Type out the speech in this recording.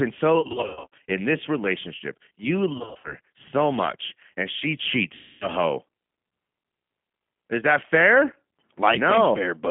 been so loyal in this relationship? You love her so much, and she cheats. hoe. Is that fair? Life no. ain't fair, buddy.